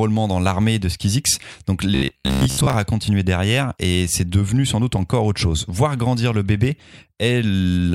l'enrôlement dans l'armée de Skizix. Donc l'histoire a continué derrière et c'est devenu sans doute encore autre chose. Voir grandir le bébé est le